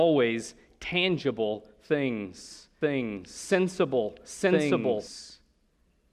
always tangible things sensible things.